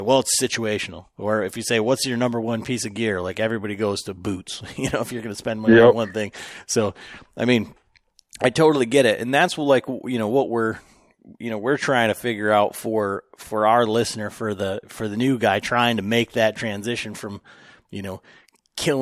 well, it's situational. Or if you say, what's your number one piece of gear? Like everybody goes to boots, you know, if you're going to spend money yep. on one thing. So, I mean, I totally get it. And that's what, like, you know, what we're, you know we're trying to figure out for for our listener for the for the new guy trying to make that transition from you know killing